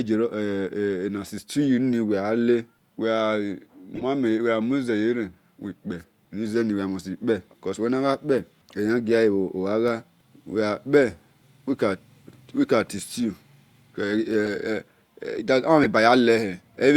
ena se stew yi no uwe gha muamhen ye-ren uwi-kpe cos uwe uwe gha musti kpe uwe mhana kpe ehia-giahe bha-loghu awe gha-kpe uwi tin stew thates is emheri abayam ehie